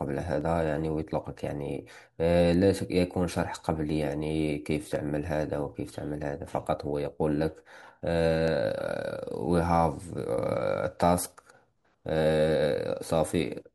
قبل هذا يعني ويطلقك يعني آه، لا ش- يكون شرح قبلي يعني كيف تعمل هذا وكيف تعمل هذا فقط هو يقول لك آه، we have آه، task آه، صافي